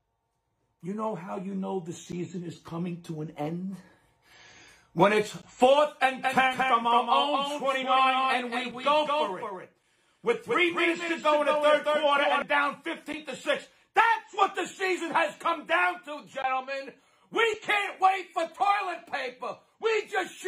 You know how you know the season is coming to an end? When it's fourth and 10 from our own 29 and we go for it. With three minutes to go in the third quarter and down 15 to six. That's what the season has come down to, gentlemen. We can't wait for toilet paper. We just shit